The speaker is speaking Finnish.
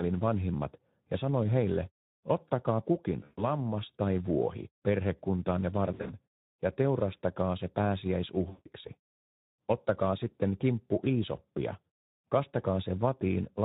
vanhimmat ja sanoi heille, ottakaa kukin lammas tai vuohi perhekuntaanne varten ja teurastakaa se pääsiäisuhriksi. Ottakaa sitten kimppu iisoppia, kastakaa se vatiin